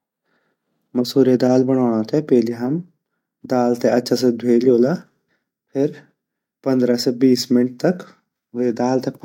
मासुरे दाल बडोड़ो ते पहली हम दाल ते अच्छा से द्वे ल्योला फिर पंद्रा से बीस मिनट तक वे दाल ते वे